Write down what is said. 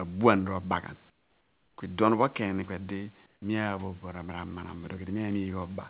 abuan r'oba ghan ku iduom pho ken ku idi mi aaru bo r'amanam